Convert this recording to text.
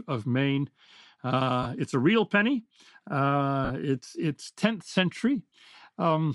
of Maine. Uh, it's a real penny. Uh, it's it's 10th century. Um,